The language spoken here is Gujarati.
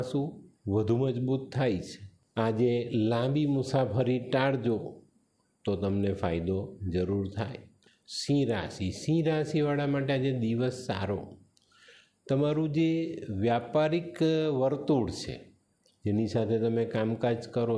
પાસું વધુ મજબૂત થાય છે આજે લાંબી મુસાફરી ટાળજો તો તમને ફાયદો જરૂર થાય સિંહ રાશિ સિંહ રાશિવાળા માટે આજે દિવસ સારો તમારું જે વ્યાપારિક વર્તુળ છે જેની સાથે તમે કામકાજ કરો